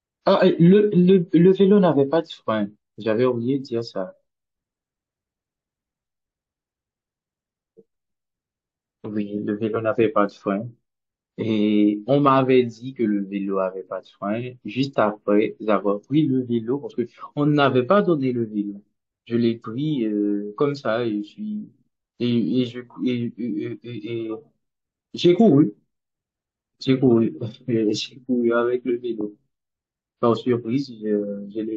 Ah, et le, le, le vélo n'avait pas de frein. J'avais oublié de dire ça. Oui, le vélo n'avait pas de frein. Et on m'avait dit que le vélo avait pas de frein juste après avoir pris le vélo parce que on n'avait pas donné le vélo. Je l'ai pris euh, comme ça et je suis et, et je et, et, J'ai couru, j'ai couru, j'ai couru avec le vélo. Par surprise, je, je l'ai,